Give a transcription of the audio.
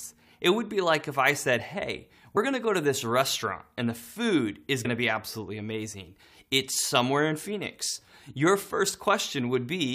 It would be like if I said, hey, we're gonna go to this restaurant and the food is gonna be absolutely amazing. It's somewhere in Phoenix. Your first question would be,